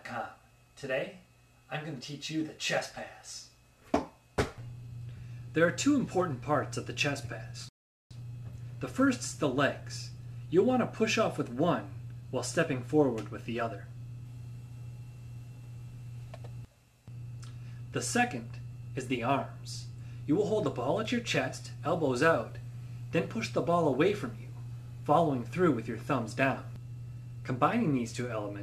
Today, I'm going to teach you the chest pass. There are two important parts of the chest pass. The first is the legs. You'll want to push off with one while stepping forward with the other. The second is the arms. You will hold the ball at your chest, elbows out, then push the ball away from you, following through with your thumbs down. Combining these two elements